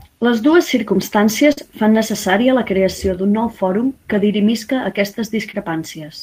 Les dues circumstàncies fan necessària la creació d'un nou fòrum que dirimisca aquestes discrepàncies.